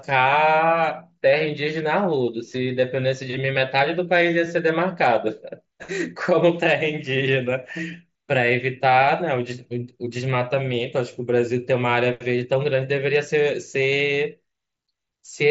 demarcar terra indígena a rodo. Se dependesse de mim, metade do país ia ser demarcado como terra indígena, para evitar, né, o, des- o desmatamento. Acho que o Brasil tem uma área verde tão grande, deveria ser, ser ser